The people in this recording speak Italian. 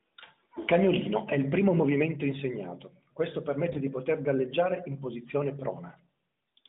Cagnolino: è il primo movimento insegnato, questo permette di poter galleggiare in posizione prona.